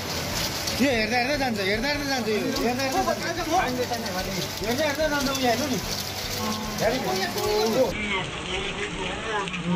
हेर्दा हेर्दै जान्छ हेर्दा हेर्दै जान्छ यो हेर्दा हेर्दै हेर्दै हेर्दै जान्छ उयो हेर्नु नि